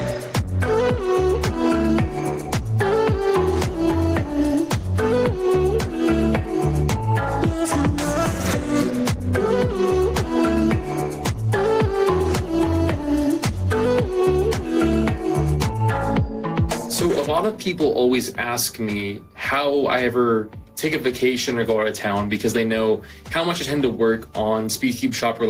of people always ask me how I ever take a vacation or go out of town because they know how much I tend to work on SpeedCube shop